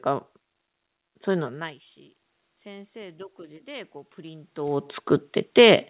か、そういうのはないし、先生独自でこうプリントを作ってて、